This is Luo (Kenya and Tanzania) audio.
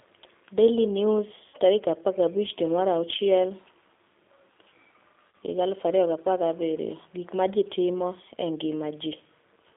Daily News 15/6/17: "Gik ma Ji Timo e Ngima Ji"